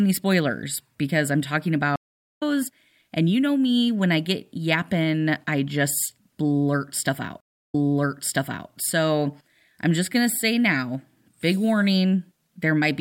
any spoilers because I'm talking about shows, and you know me, when I get yapping, I just blurt stuff out. So I'm just gonna say now, big warning, there might